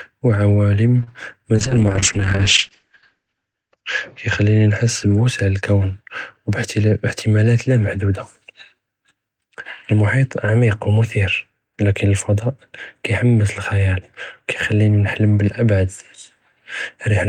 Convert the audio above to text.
וְעַוָאלֶם מַאזַאל מַעְרְפְּנַאהַאש לִי כִּיְחַלִּינִי נְחַס בִּוְסַע לְכּוּנ וּבַּאחֵת וּבִּאִחְתִמַאלַאת לַא מַחְדוּדַה، אֶלְמֻחִיט עַמִיק וּמֻתִ׳יר לַכִּן לְפְדָּאא כִּיְחַמֶּס אֶלְחִ׳יַאל וּכִיְחַלִּינִי נְחְלַם בִּלְאַבְּעַד، רִחְלַת